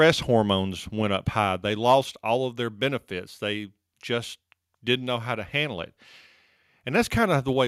hormones went up high. They lost all of their benefits. They just didn't know how to handle it. And that's kind of the way